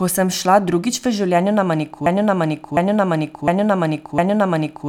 Ko sem šla drugič v življenju na manikuro,